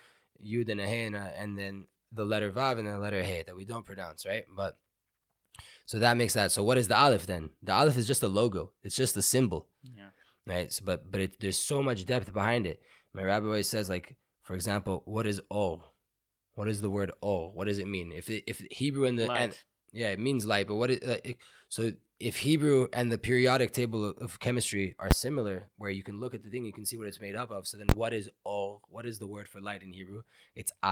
yud and a hey, and, a, uh, and then the letter vav and the letter hey that we don't pronounce, right? But so that makes that. So what is the aleph then? The aleph is just a logo. It's just a symbol. Yeah. Right. So, but but it, there's so much depth behind it. My rabbi always says, like, for example, what is o? What is the word o? What does it mean? If it, if Hebrew and the and, yeah, it means light. But what is like, so if Hebrew and the periodic table of chemistry are similar, where you can look at the thing, you can see what it's made up of. So then, what is all? What is the word for light in Hebrew? It's